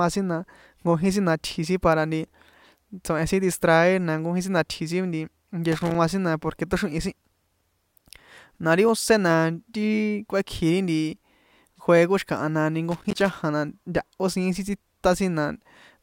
sin na nkojin sin na itji sin para tso̱hen sin distraer na nkojin sin na itji sin nchexroa sin na porque tóxrihi̱n sin na ti ósé na ti kuékji ri nti juego xi̱kaha na nkojin chajan na ntahó siín sin tsítan sin na